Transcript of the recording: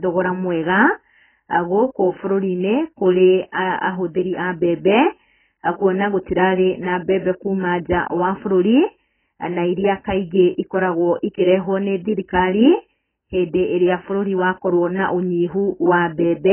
thogora mwega gũkũ bũrũri-inĩ kũrĩ ahũthĩri a mbembe kuona gũtirarĩ na mbembe kuma nja wa bũrũri na iria kaingĩ ikoragwo ikĩrehwo nĩ thirikari, hĩndĩ ĩrĩa bũrũri wakorwo na ũnyihu wa mbembe,